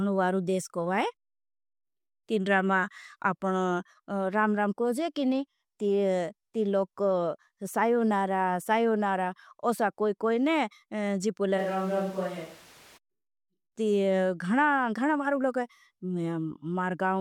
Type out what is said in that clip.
खुलू वारू देश को वाई तीन रामा आपना। राम राम कोईजे कीनी ती लोग सायू नारा। सायू नारा ओसा कोई कोईने जीपोले राम राम कोई ती घणा। घणा मारू लोग मार गाउं